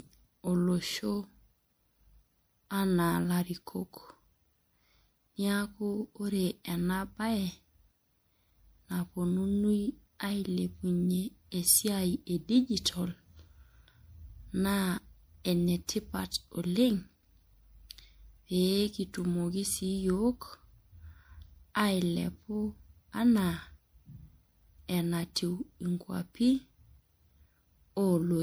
olosho anaa larikok. Niaku ore enabae, naponunui ailepunye esiai edijitol, naa enetipat oleng, pekitumoki sii iyiok, ailepu anaa enatiu inkwapi oloibor.